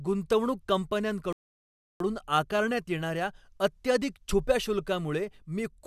गुंतवणूक कंपन्यांकडून आकारण्यात येणार्या अत्याधिक छुप्या शुल्कामुळे मी